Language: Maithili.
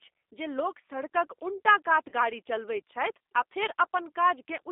अछि जे लोक सड़कक उन्टा कात गाड़ी चलबैत छथि आ फेर अपन काजकेँ